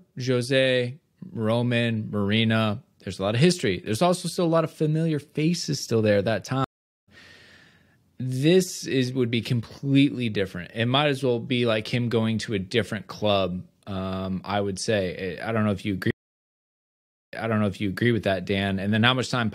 Jose Roman, Marina. There's a lot of history. There's also still a lot of familiar faces still there at that time. This is would be completely different. It might as well be like him going to a different club. Um, I would say. I don't know if you agree with that, Dan. And then how much time